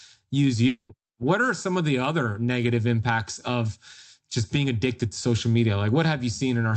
use you. What are some of the other negative impacts of just being addicted to social media? Like, what have you seen in our